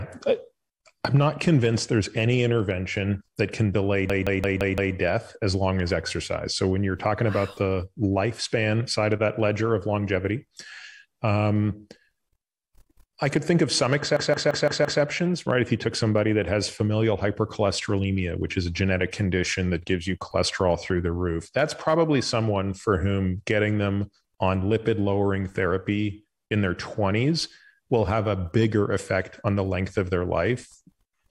Uh, I'm not convinced there's any intervention that can delay death as long as exercise. So when you're talking about the lifespan side of that ledger of longevity, um, I could think of some exceptions, right? If you took somebody that has familial hypercholesterolemia, which is a genetic condition that gives you cholesterol through the roof, that's probably someone for whom getting them on lipid lowering therapy in their 20s will have a bigger effect on the length of their life